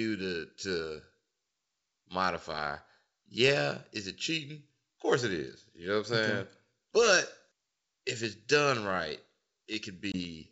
do to to modify. Yeah, is it cheating? Of course it is. You know what I'm saying? Okay. But if it's done right, it could be.